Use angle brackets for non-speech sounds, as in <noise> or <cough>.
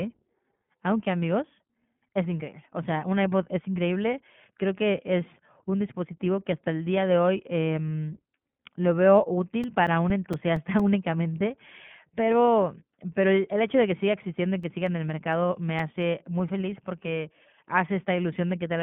aunque amigos, es increíble. O sea, un iPod es increíble. Creo que es un dispositivo que hasta el día de hoy em, lo veo útil para un entusiasta <laughs> únicamente. Pero, pero el hecho de que siga existiendo y que siga en el mercado me hace muy feliz porque hace esta ilusión de que